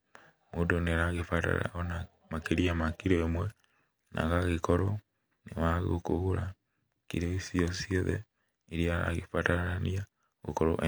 mũndũ nĩabaragĩbatara ona makĩria ma kirũ ĩmwe, na agagĩkorwo nĩagũgĩkĩgũra kirũ icio ciothe, iria aragĩbatarania, gũkorwo arĩ